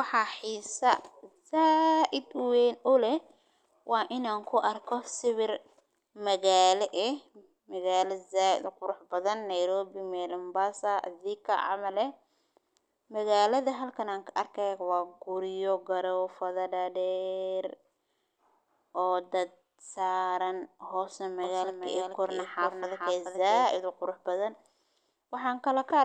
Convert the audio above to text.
waxaa xiisa zaa idweyn olay. Waa inaan ku arko siwir magaale ah magaalo zaah idoo qurux badan. Nairobi, Mombasa, thika camal eeh. magaalada halkaan arkaaga waa guriyo garo fadha dhadheer oo dad saaran hoose magaalada i koorno xaafadha ka zaa idoo qurux badan. Waxaan kallaka